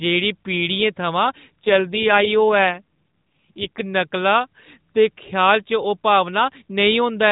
जेह्ड़ी पीढ़ियें थमां चलदी आई होऐ। इक नकला दे ख्याल च ओह् भावना नेईं होंदा